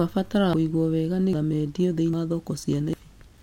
mabataraga kũigwo wega nĩgetha mendio thĩiniĩ wa thoko cia Nairobi.